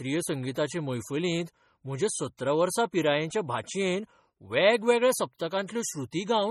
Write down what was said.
संगिताचे मैफलींत म्हज्या सतरा वर्सां पिरायेच्या भाचयेन वेगवेगळ्या सप्तकांतल्यो श्रुती गावन